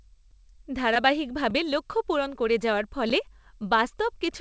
ধারাবাহিকভাবে লক্ষ্য পূরণ করে যাওয়ার ফলে বাস্তব কিছু